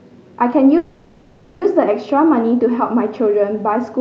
I can use the extra money to help my children buy school